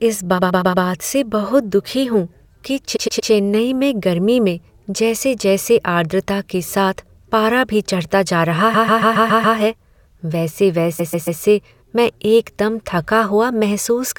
इस बात से बहुत दुखी हूँ कि चेन्नई में गर्मी में जैसे जैसे आर्द्रता के साथ पारा भी चढ़ता जा रहा है, वैसे वैसे मैं एकदम थका हुआ महसूस